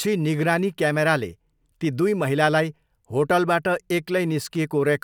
निगरानी क्यामेराले ती दुई महिलालाई होटलबाट एक्लै निस्किएको